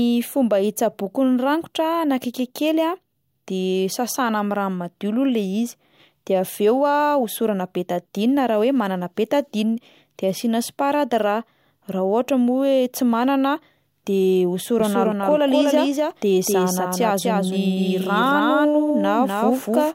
fomba hitsaboako ny rangotra na kiaka kely a: de sasana amin'ny rano madio aloha le izy, de avy eo a hosorana bétadine raha hoe manana bétadine de asiana sparadrap, raha ohatra moa hoe tsy manana de hosorana alikaola le izy a de ezahana tsy azon'ny rano na vovoka